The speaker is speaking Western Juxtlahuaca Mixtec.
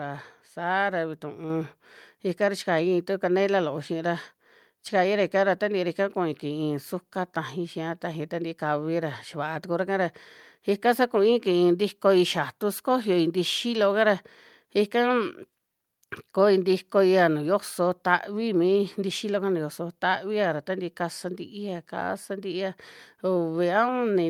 ra saa ra ví tu'u ika ra chi kai ii tu kanela lo'o xi ra chi ra ika ra ta nti ra ika ku'i ki suka taji xi'a taji ta nti kavi ra xa va'a tuku ra ka ra ika sa ku'i ki'i ntiko i xatu ski yo i ntixi lo'o ka ra ika um, koi ntiko ya nu yoso ta ví mi nti xi lo ka nu yoso ta vi a ra ta nti ka sa nti'ia, ka saa nti'i a uvi, a uni